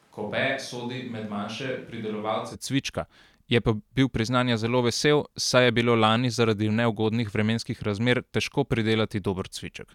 Kobe sodi med manjše pridelovalce cvička, je pa bil priznanja zelo vesel, saj je bilo lani zaradi neugodnih vremenskih razmer težko pridelati dober cviček.